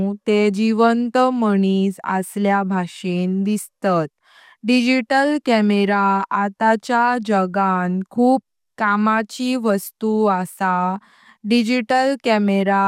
ते जिवंत मनिस असल्या भाषें। डिजिटल कॅमेरा आताच्या जगान खूप कामाची वस्तू आसा। Digital camera